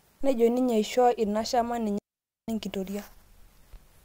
Nejo ninye eishoo in shama ninye enkitoria